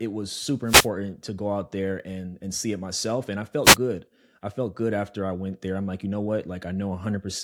it was super important to go out there and and see it myself. And I felt good. I felt good after I went there. I'm like, you know what? Like I know 100%